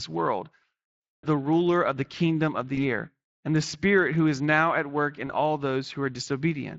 world the ruler of the kingdom of the air and the spirit who is now at work in all those who are disobedient.